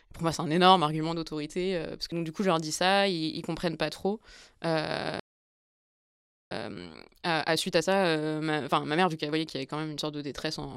Pour moi, c'est un énorme argument d'autorité. parce que donc, du coup, je leur dis ça, ils, ils comprennent pas trop. À, suite à ça, ma, ma, mère, vu qu'elle voyait qu'il y avait quand même une sorte de détresse en,